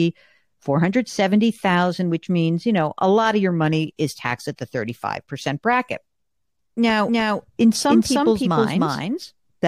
be 470,000, which means, you know, a lot of your money is taxed at the 35% bracket. Now, in some people's minds,